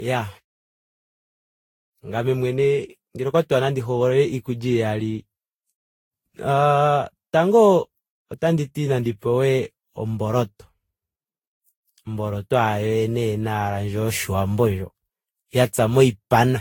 Iyaa ngame mwene okwa tiwa nandi hogolole iiikulya iyali aaaah tango otandi ti nandi pewe omboloto. omboloto ashike yoye yene yene ashike ndjo yoshiwambo ndjo. ya pya moshipana.